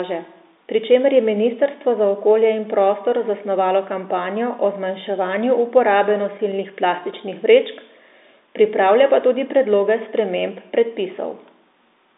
pri čemer je ministrstvo za okolje in prostor zasnovalo kampanjo o zmanjševanju uporabe nosilnih plastičnih vrečk, pripravlja pa tudi predloge sprememb predpisov.